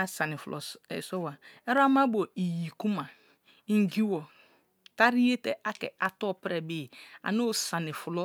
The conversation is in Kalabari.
sani fulo sowa érèbo ama bu ayi kuma engi taiye. te ake a tuo perre be ye are own sani faulo